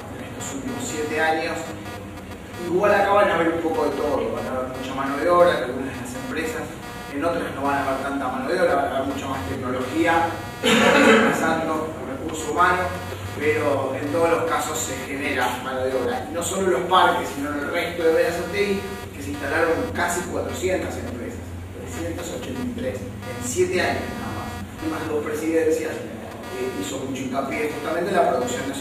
en estos últimos 7 años Igual acá van a ver un poco de todo, van a haber mucha mano de obra, en algunas de las empresas, en otras no van a haber tanta mano de obra, van a haber mucha más tecnología, pasando recurso humano, pero en todos los casos se genera mano de obra. no solo en los parques, sino en el resto de Verazategui, que se instalaron casi 400 empresas, 383, en 7 años nada más, Las dos presidencias, eh, hizo mucho hincapié justamente en la producción